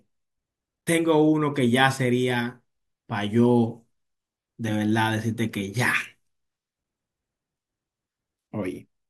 tengo uno que ya sería para yo de verdad decirte que ya. Oye,